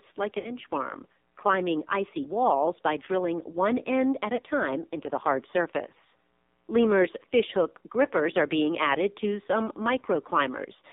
like an inchworm, climbing icy walls by drilling one end at a time into the hard surface. Lemur's fishhook grippers are being added to some microclimbers